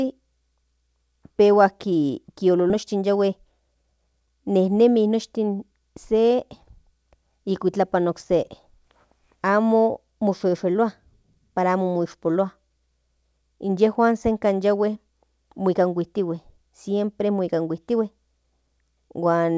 pehuak ololua noshti yahue noshtin nen nemi noshtin se ni kuitlapan okse amo mosheshelua para amo moshpolua inyejuan senka yahue mokinhuetihue siempre mokinhuetihue huan